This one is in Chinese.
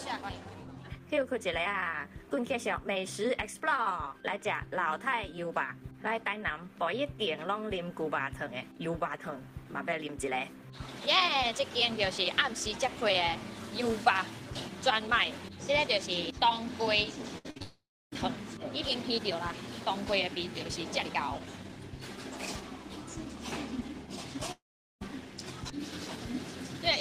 下，关一下。好，看这里啊！跟着小美食 Explore 来吃老太 U 馆来台南买一点浓啉牛馆汤的 U 馆汤买来啉一下。耶，这件就是按时接开诶 U 馆专卖，现在就是当归 汤，已经批到了，当归的味例是这么高。这